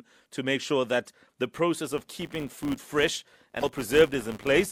to make sure that the process of keeping food fresh and well preserved is in place.